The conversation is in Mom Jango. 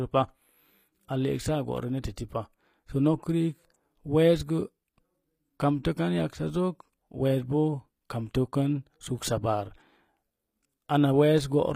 pa a le'ek sa go'rə neta eti pa nok riik wees gə kamtə kan yaksazog weesbo kamtə kan suksabaar ana wees go'ron